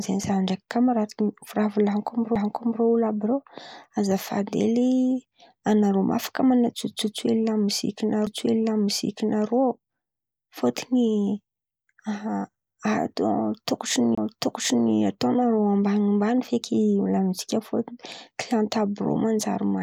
amizay zah ndraiky kamaridiko. Fa raha volan̈iko amirô olo àby rô: azafady hely anarô afaka manajotsojotso lamoziky narô fôtony tôkotrony ataonarô amban̈imban̈y feky lamoziky, fôtony klianty àby rô